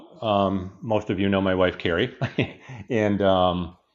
um, most of you know my wife Carrie, and um,